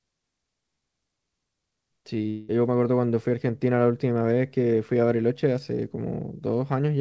Sí, yo me acuerdo cuando fui a Argentina la última vez que fui a Bariloche, hace como dos años